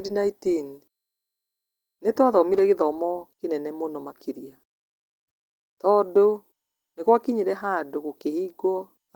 COVID-19, nĩtwathomire gĩthomo kĩnene mũno makĩria, tondũ nĩgwakinyire handũ